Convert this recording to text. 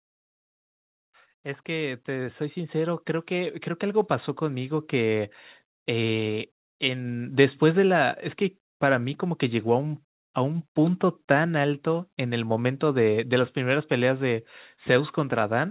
Es que te soy sincero, creo que creo que algo pasó conmigo que eh, en después de la es que para mí como que llegó a un a un punto tan alto en el momento de de las primeras peleas de Zeus contra Dan